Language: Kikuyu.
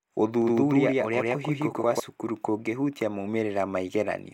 Gũthuthuria ũrĩa kũhingwo kwa cukuru kũngĩhutia maumĩrĩra ma igeranio